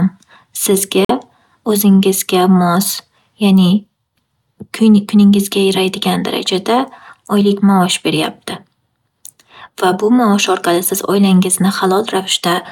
ham sizga, o'zingizga mos ya'ni kuni- kuningizga yaraydigan darajada oylik maosh beryapti va bu maosh orqali siz oilangizni halol ravishda